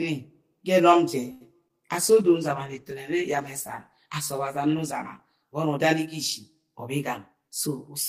ni ga enom je asi odo nzamani itme ne yam esami asi obazi ne uzama uboni uda ni ga ishi ubi gang, so wa uso